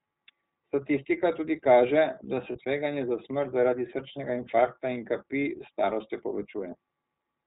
Statistika tudi kaže, da se tveganje za smrt zaradi srčnega infarkta in kapi s starostjo povečuje.